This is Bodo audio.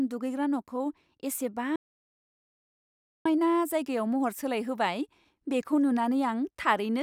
दुगैग्रा न'खौ एसेबां समायना जायगायाव महर सोलायहोबाय, बेखौ नुनानै आं थारैनो